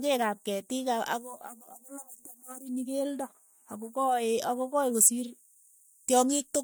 sakeek ap ketiik a- ako ako akolapati amaarunyi keeldo akokae akokoi kosiir tyongik